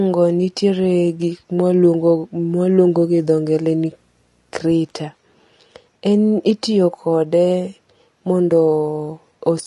nitiere gik ma waluongo gi dho ngere ni grater. En itiyo kode mondo